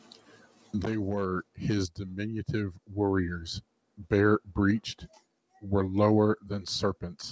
They were "his diminutive warriors", "bare breeched", "were lower than serpents".